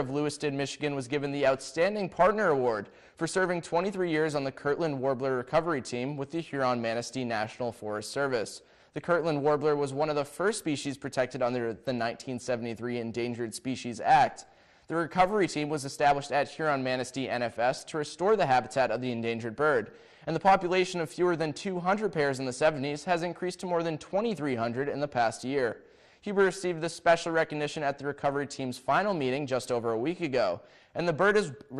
of Lewiston, Michigan was given the Outstanding Partner Award for serving 23 years on the Kirtland Warbler Recovery Team with the Huron Manistee National Forest Service. The Kirtland Warbler was one of the first species protected under the 1973 Endangered Species Act. The recovery team was established at Huron Manistee NFS to restore the habitat of the endangered bird, and the population of fewer than 200 pairs in the 70s has increased to more than 2,300 in the past year. Huber received this special recognition at the recovery team's final meeting just over a week ago, and the bird has